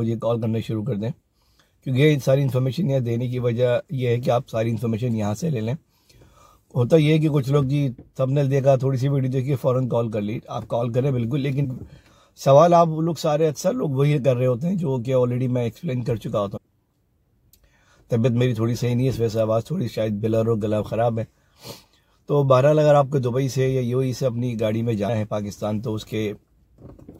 मुझे कॉल करना शुरू कर दें क्योंकि ये सारी इन्फॉर्मेशन यहाँ देने की वजह यह है कि आप सारी इन्फॉर्मेशन यहाँ से ले लें होता ये है कि कुछ लोग जी सबने देखा थोड़ी सी वीडियो देखी फ़ौरन कॉल कर ली आप कॉल करें बिल्कुल लेकिन सवाल आप लोग सारे अक्सर लोग वही कर रहे होते हैं जो कि ऑलरेडी मैं एक्सप्लेन कर चुका होता तबीयत मेरी थोड़ी सही नहीं है इस वजह से आवाज़ थोड़ी शायद बिलर और गला ख़राब है तो बहरहाल अगर आपको दुबई से या यू से अपनी गाड़ी में जाना है पाकिस्तान तो उसके